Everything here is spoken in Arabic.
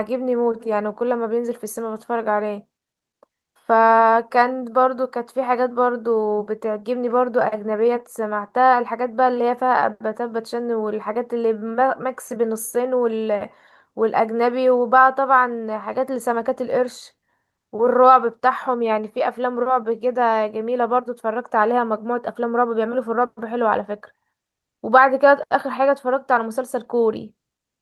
عاجبني موت يعني وكل ما بينزل في السينما بتفرج عليه فكانت برضو كانت في حاجات برضو بتعجبني برضو أجنبية سمعتها الحاجات بقى اللي هي فيها أباتات باتشان والحاجات اللي بم- ميكس بين الصين وال... والأجنبي وبقى طبعا حاجات لسمكات القرش والرعب بتاعهم يعني في أفلام رعب كده جميلة برضو اتفرجت عليها مجموعة أفلام رعب بيعملوا في الرعب حلو على فكرة وبعد كده آخر حاجة اتفرجت على مسلسل كوري